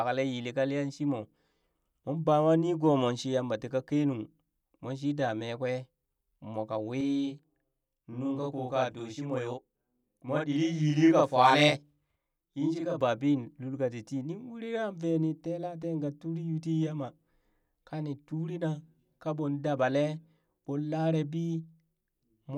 ɓakle yili kaliyan shii moo mon baa nwa nigomo shi yamba ti ka keenung mon shii daa mee kwe mooka wii nuŋ ka koo ka ɗoo shi moo yoo mwa ɗilli yili ka falee yin shika babiin lul ka titii nin uri yan vee ni tela ten kaa turi yuu ti yamma kanin turi naa ka ɓon dabalee ɓon lare bii